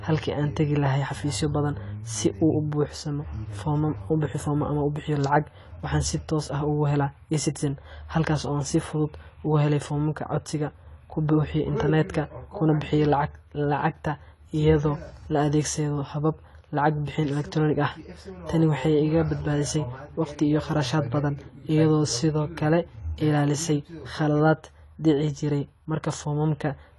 halkii aan tagi lahaa xafiisyo badan si aan u buuxiyo foomam ama u bixiyo lacag, waxaan si toos ah ugu galay eCitizenka, halkaas oo aan si fudud uga helay foomamka codsiga, ku buuxiyay internetka, kuna bixiyay lacagta iyadoo la adeegsanayo habab lacag bixin elektaroonik ah. Tani waxay iga badbaadisay waqti iyo kharash badan, iyadoo sidoo kale iga ilaalisay khaladaad dhici jiray marka foomamka